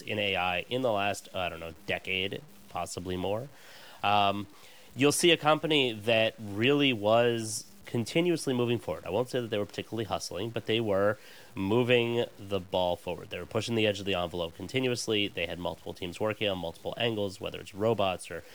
in AI in the last, I don't know, decade, possibly more, um, you'll see a company that really was continuously moving forward. I won't say that they were particularly hustling, but they were moving the ball forward. They were pushing the edge of the envelope continuously. They had multiple teams working on multiple angles, whether it's robots or